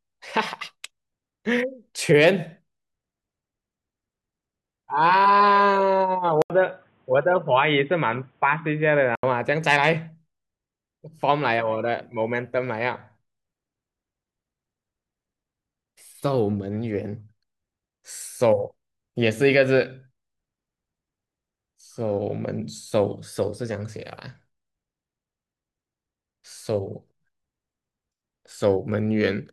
哈哈，全啊，我的我的华语是蛮巴西一下的，然后吗？这样再来，form 来了我的 momentum 来了，守门员，守也是一个字，守门守守是这样写的啊，守守门员，